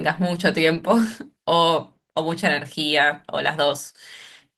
tengas mucho tiempo o, o mucha energía o las dos.